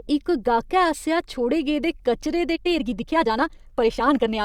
इक गाह्‌कै आसेआ छोड़े गेदे कचरे दे ढेर गी दिक्खेआ जाना परेशान करने